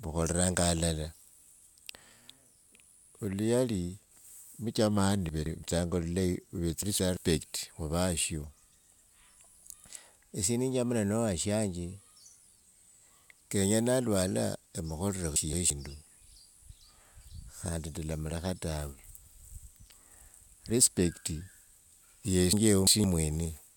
vukhoriranga alala, oluyali nimchsmane luvetsanga ovetsanga respect khuvasho, esie nechamile nowashange kenya nalwala emukhurirekho eshindu, khandi tsilamulakha tawe respecti iyesinje omwene